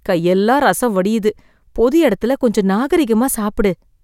கையெல்லாம் ரசம் வடியுது, பொது இடத்துல கொஞ்சம் நாகரிகமா சாப்பிடு.